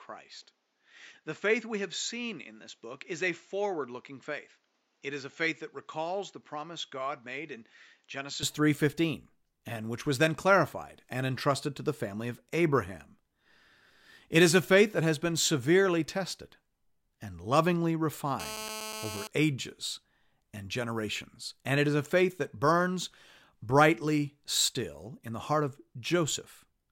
Christ. The faith we have seen in this book is a forward looking faith. It is a faith that recalls the promise God made in Genesis 3:15 and which was then clarified and entrusted to the family of Abraham. It is a faith that has been severely tested and lovingly refined over ages and generations. And it is a faith that burns brightly still in the heart of Joseph,